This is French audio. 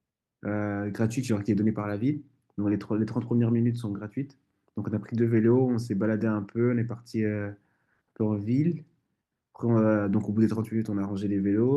euh, gratuite, genre qui est donnée par la ville. Donc les, tro- les 30 premières minutes sont gratuites. Donc on a pris deux vélos, on s'est baladé un peu, on est parti euh, un peu en ville. Après, on a- donc au bout des 30 minutes, on a rangé les vélos,